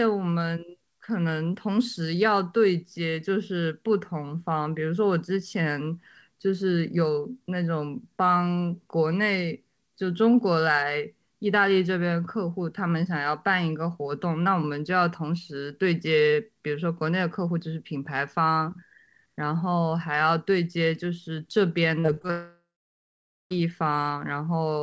我们可能同时要对接，就是不同方。比如说，我之前就是有那种帮国内就中国来意大利这边的客户，他们想要办一个活动，那我们就要同时对接，比如说国内的客户就是品牌方，然后还要对接就是这边的各地方，然后